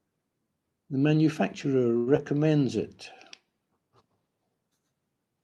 The manufacturer recommends it.